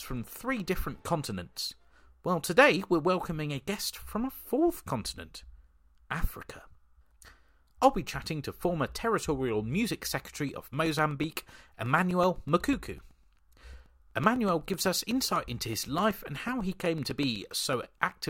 from three different continents. Well, today we're welcoming a guest from a fourth continent Africa. I'll be chatting to former Territorial Music Secretary of Mozambique, Emmanuel Makuku. Emmanuel gives us insight into his life and how he came to be so actively